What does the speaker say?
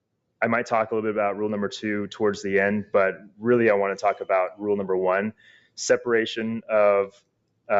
I might talk a little bit about rule number two towards the end, but really I want to talk about rule number one, separation of